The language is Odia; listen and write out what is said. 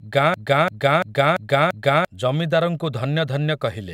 ଗାଁଯାକର ଜମିଦାରଙ୍କୁ ଧନ୍ୟ ଧନ୍ୟ କହିଲେ ।